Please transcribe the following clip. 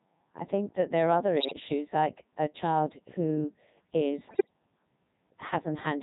I think that there are other issues, like a child who is hasn't handed